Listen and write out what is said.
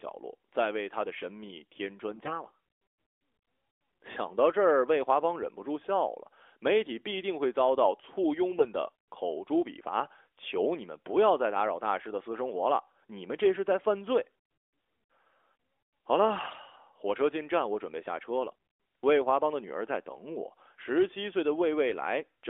角落，再为他的神秘添砖加瓦。想到这儿，魏华邦忍不住笑了。媒体必定会遭到簇拥们的口诛笔伐，求你们不要再打扰大师的私生活了，你们这是在犯罪。好了，火车进站，我准备下车了。魏华邦的女儿在等我，十七岁的魏未来